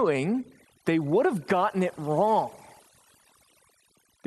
doing, they would have gotten it wrong. They